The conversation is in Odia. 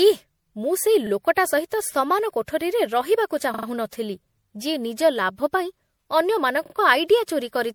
ମୁଁ ସେଇ ଲୋକଟା ସହିତ ସମାନ କୋଠରୀରେ ରହିବାକୁ ଚାହୁଁନଥିଲି ଯିଏ ନିଜ ଲାଭ ପାଇଁ ଅନ୍ୟମାନଙ୍କ ଆଇଡିଆ ଚୋରି